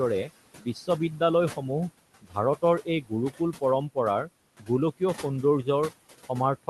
দৰে বিশ্ববিদ্যালয়সমূহ ভাৰতৰ এই গুৰুকুল পৰম্পৰাৰ গোলকীয় সৌন্দৰ্যৰ সমাৰ্থক